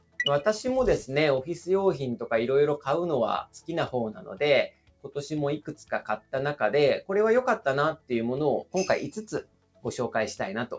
私もですね、オフィス用品とか色々買うのは好きな方なので、今年もいくつか買った中で、これは良かったなっていうものを今回5つご紹介したいなと